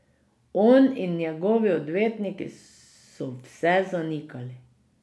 On in njegovi odvetniki so vse zanikali.